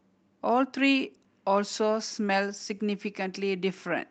all three also smell significantly different